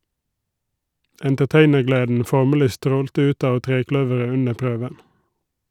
Entertainergleden formelig strålte ut av trekløveret under prøven.